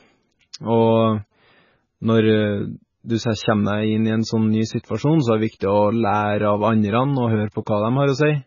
Og når du sæ kjem deg inn i en sånn ny situasjon, så er det viktig å lære av anderan og høre på hva dem har å si.